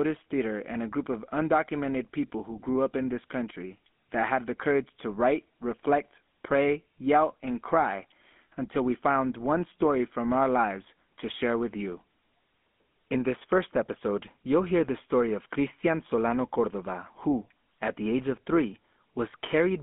Modus Theater and a group of undocumented people who grew up in this country that had the courage to write, reflect, pray, yell, and cry until we found one story from our lives to share with you. In this first episode, you'll hear the story of Cristian Solano Cordova, who, at the age of three, was carried